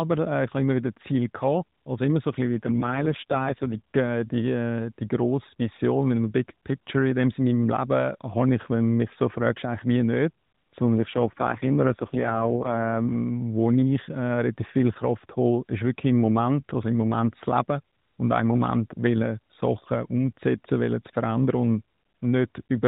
Äh, ich habe immer wieder Ziel gehabt. Also immer so ein bisschen wie der Meilenstein, so die, äh, die, äh, die grosse Vision mit einem Big Picture in dem in meinem Leben habe ich, wenn du mich so fragst, eigentlich wie nicht sondern ich arbeite eigentlich immer so ein auch, ähm, wo ich äh, relativ viel Kraft hole, ist wirklich im Moment, also im Moment zu leben und auch im Moment wollen Sachen umzusetzen, wollen zu verändern und nicht